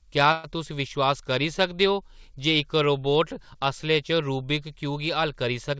क्या तुस विश्वास करी सकदे ओ जे इक रोबोट असलै च रूबिक क्यूब गी हल करी